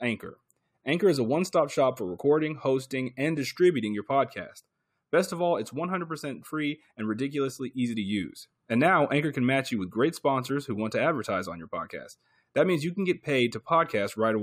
Anchor. Anchor is a one stop shop for recording, hosting, and distributing your podcast. Best of all, it's 100% free and ridiculously easy to use. And now Anchor can match you with great sponsors who want to advertise on your podcast. That means you can get paid to podcast right